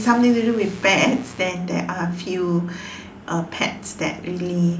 something to do with pets then there are a few uh pets that really